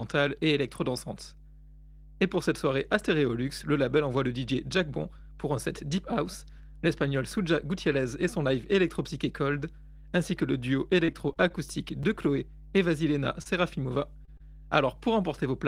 et électro-dansante. Et pour cette soirée à Stéréolux, le label envoie le DJ Jack Bon pour un set Deep House, l'espagnol Suja Gutiérrez et son live Electro-Psyché Cold, ainsi que le duo électro-acoustique de Chloé et Vasilena Serafimova. Alors pour emporter vos